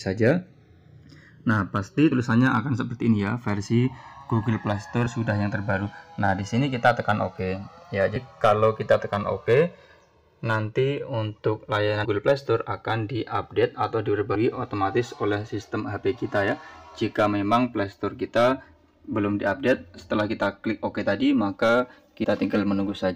saja. Nah, pasti tulisannya akan seperti ini ya, versi Google Play Store sudah yang terbaru. Nah, di sini kita tekan OK. Ya, jadi kalau kita tekan OK, nanti untuk layanan Google Play Store akan diupdate atau diperbarui otomatis oleh sistem HP kita ya. Jika memang Play Store kita belum diupdate, setelah kita klik OK tadi, maka kita tinggal menunggu